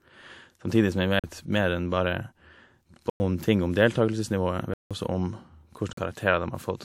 Samtidig som vi vet mer enn bare på om ting om deltakelsesnivået, også om kossjn karakterer dem har fått